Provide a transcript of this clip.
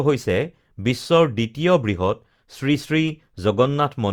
হৈছে বিশ্বৰ দ্বিতীয় বৃহত শ্ৰীশ্ৰী জগন্নাথ